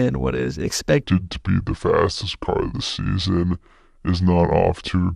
in what is expected to be the fastest car of the season is not off to a